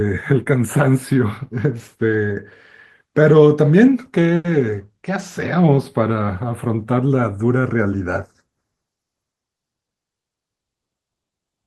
el cansancio, este, pero también qué, qué hacemos para afrontar la dura realidad.